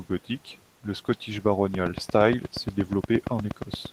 néogothique, le Scottish baronial style, s'est développé en Écosse.